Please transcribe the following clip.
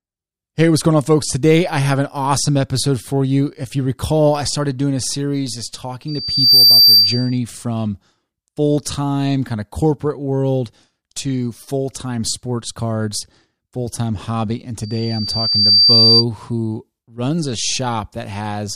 Hey, what's going on, folks? Today I have an awesome episode for you. If you recall, I started doing a series is talking to people about their journey from full-time kind of corporate world to full-time sports cards, full-time hobby. And today I'm talking to Bo, who runs a shop that has